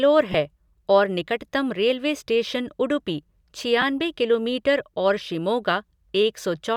मंगलोर है और निकटतम रेलवे स्टेशन उडुपी, छियानबे किलोमीटर और शिमोगा, एक सौ